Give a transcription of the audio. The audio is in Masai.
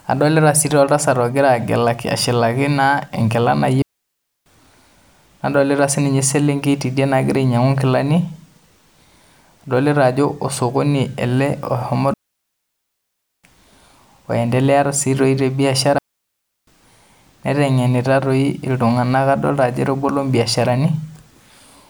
nadolita olee ogira ashilaki enkila nayieu nadolita siininye eslenkei nagira ainyiang'u inkilani adoli ajo osokoni aendelea ele oleng